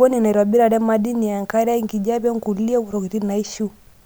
neitobirare madini, enkare, enkijiape okulie tokitin naishiu.